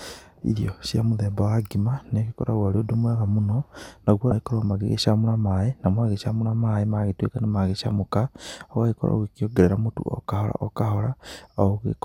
irio cia mũthemba wa ngima nĩ ũkoragwo ũrĩ ũndũ mwega mũno. Naguo magĩkoragwo magĩgĩcamũra maaĩ, na magĩcamũra maaĩ magĩtuĩka nĩ magĩcamũka, ũgagĩkorwo ũgĩkĩongerera mũtu o kahora o kahora o ũĩgĩkoragwo